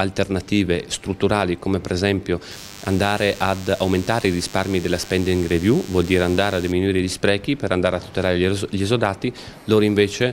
alternative strutturali come per esempio andare ad aumentare i risparmi della spending review, vuol dire andare a diminuire gli sprechi per andare a tutelare gli esodati, loro invece